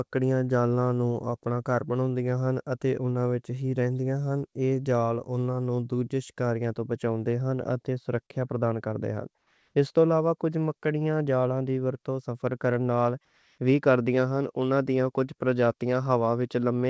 مکڑیاں جال نوں اپنا کار بنا لیاں نیں اتے اوہناں وچ ہی رہندیاں نیں؛ ایہ جال اوہناں نوں دشمناں توں بچاندا اے اتے سرکھیّا پردان کر دا اے۔ اس توں علاوہ کچھ مکڑیاں جالن دیاں ریشمی تانگیاں توں سفر کرن وی کردیاں نیں۔ اوہناں دیاں کچھ پرجاتیاں ہوا وچ